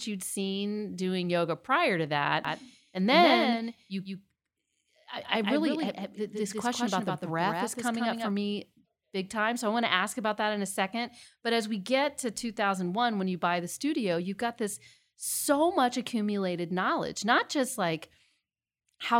you'd seen doing yoga prior to that. And then you, I, I really, eh, this question about the breath is coming up for me big time. So I want to ask about that in a second. But as we get to 2001, when you buy the studio, you've got this so much accumulated knowledge, not just like how